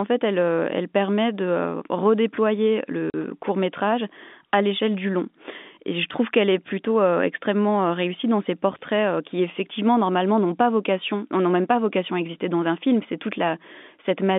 en fait, elle permet de redéployer le court métrage à l'échelle du long. Et je trouve qu'elle est plutôt euh, extrêmement euh, réussie dans ses portraits euh, qui, effectivement, normalement, n'ont pas vocation, n'ont même pas vocation à exister dans un film. C'est toute la, cette